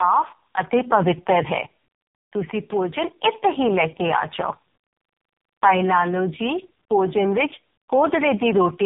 ਸਾਫ਼ ਅਤੇ ਪਵਿੱਤਰ ਹੈ ਤੁਸੀਂ ਭੋਜਨ ਇੱਥੇ ਹੀ ਲੈ ਕੇ ਆ ਜਾਓ ਲਾਲੋ ਜੀ ਭੋਜਨ ਵਿੱਚ ਕੋਦੜੇ ਦੀ ਰੋਟੀ